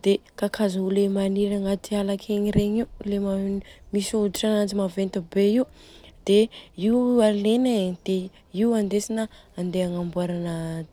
dia kakazo ilay maniry agnaty ala akegny ilay ma- misy hoditra ananjy maventy be io dia io alena e dia io andesina handeha agnamboarana